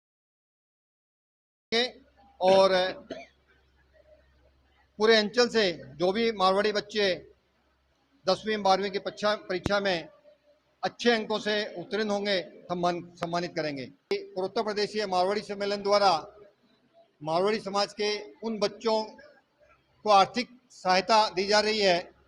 रूप करेंगे और पूरे अंचल से जो भी मारवाड़ी बच्चे दसवीं बारहवीं की परीक्षा में अच्छे अंकों से उत्तीर्ण होंगे सम्मान सम्मानित करेंगे पूर्वोत्तर प्रदेशीय मारवाड़ी सम्मेलन द्वारा मारवाड़ी समाज के उन बच्चों को आर्थिक सहायता दी जा रही है